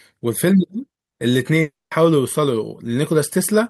والفيلم ده الاتنين بيحاولوا يوصلوا لنيكولاس تسلا